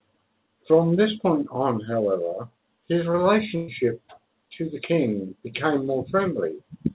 From this point on, however, his relationship to the king became more friendly.